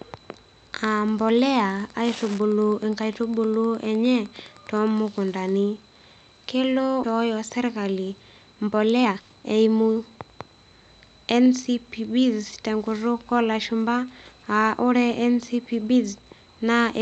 aa mbolea aitubulu nkaitubulu enye tumukuntani . Kelo nishooyo sirkali mbolea eimu NCBS tenkutuk olashumba, aa ore NBCBS naa